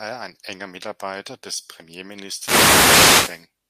er ein enger Mitarbeiter des Premierministers Hun Sen.